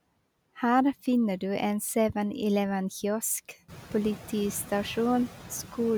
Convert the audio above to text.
Her finner du en 7-eleven kiosk, politistasjon, skole